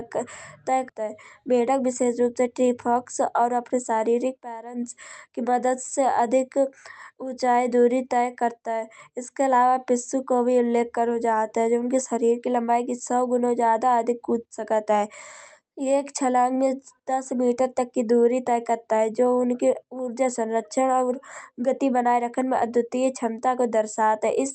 तक तय करत है। मेंढक विशेषरूप से तयफ़ॉक्स और अपने सरीरिक कारण की मदद से अधिक ऊँचाई दूरी तय करत है। इसके अलावा पिस्सू को भी उल्लेख क्रो जात है। जो उनकी सरीर के लम्बाई की सौ गुणों ज्यादा अधिक कूद सकत है। यह एक छलांग में दस मीटर तक की दूरी तय करत है। जो उनके ऊर्जा संरक्षण और गति बनाये रखन में अद्वितीय क्षमता को दर्शात है। इस